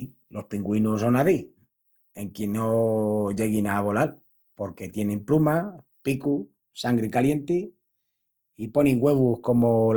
los pingüinus son avis enque no lleguin a volal porque tienin prumas, picu, sangri calienti i ponin güevus comu